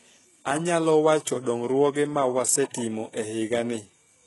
anyalo wacho dongruoge ma wasetimo e higa ni